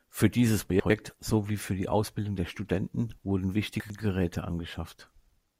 Für dieses Projekt sowie für die Ausbildung der Studenten wurden wichtige Geräte angeschafft.